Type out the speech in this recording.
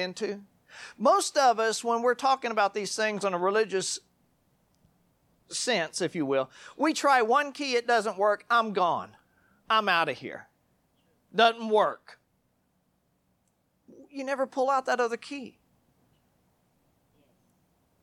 into? Most of us, when we're talking about these things on a religious sense, if you will, we try one key, it doesn't work, I'm gone. I'm out of here doesn't work. You never pull out that other key.